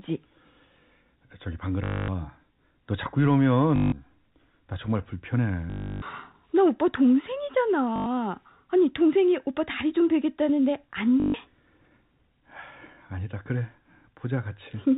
되지? 저기 방글아, 너 자꾸 이러면 나 정말 불편해. 나 오빠 동생이잖아. 아니 동생이 오빠 다리 좀 베겠다는데 안 아니다 그래 보자 같이.